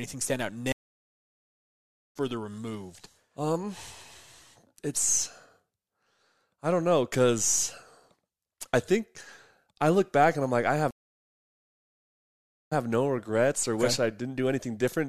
Anything stand out now further removed? Um, it's I don't know because I think I look back and I'm like, I have no regrets or okay. wish I didn't do anything different